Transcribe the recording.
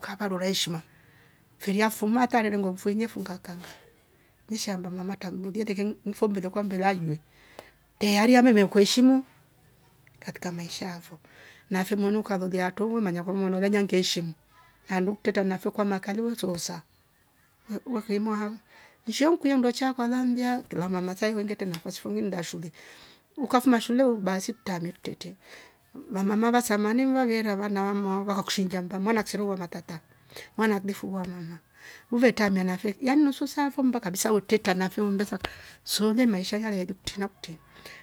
ukavarora heshima filia foma hata rerengo mfinywe fuka kanga nisha ngam matam mlolie tengem mfo mlolwakwa mndelaime eeh ariame mmekueshimu katika maisha afo nafiwemunu ukalolia tuvu manya kwamololia lanyeke ngeeshimu alukteta na fyoko makaliwa nsooza uu uu uwekam mwaah nshouku yenduacha kwalambia kila mama taihunge tena akwa sifumi mda wa shule ukafuma shule basi kutame kutete vwamama vasamane mnwavavera vwana mwa wakakushinda ndamana akuserua matata. mwana akdelifu vwa mama ule tamiana nafe yani nusu saa fo mbo kabisa uteta navo undesa sule maisha yaya edu kutinakti